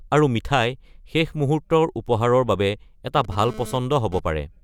আৰু মিঠাই শেষ মুহূৰ্তৰ উপহাৰৰ বাবে এটা ভাল পছন্দ হ’ব পাৰে।